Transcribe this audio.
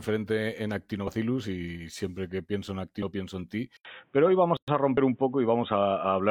referente en Actinobacillus y siempre que pienso en Actino pienso en ti. Pero hoy vamos a romper un poco y vamos a, hablar